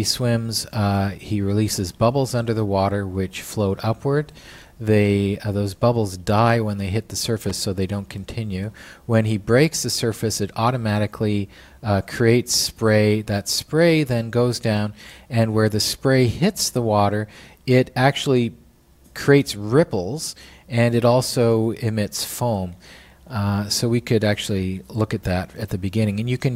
swims, uh, he releases bubbles under the water which float upward. They, uh, those bubbles die when they hit the surface, so they don't continue. When he breaks the surface, it automatically uh, creates spray. That spray then goes down, and where the spray hits the water, it actually creates ripples and it also emits foam. Uh, so we could actually look at that at the beginning. And you can